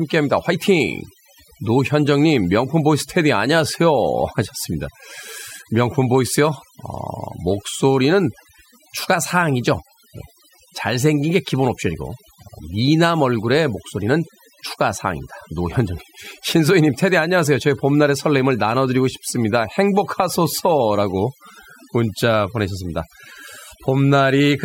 함께합니다. 화이팅! 노현정님, 명품 보이스 테디 안녕하세요. 하셨습니다. 명품 보이스요? 어, 목소리는 추가 사항이죠. 예. 잘생긴 게 기본 옵션이고, 어, 미남 얼굴의 목소리는 추가 사항입니다. 노현정님. 신소희님, 테디 안녕하세요. 저희 봄날의 설렘을 나눠드리고 싶습니다. 행복하소서라고 문자 보내셨습니다. 봄날이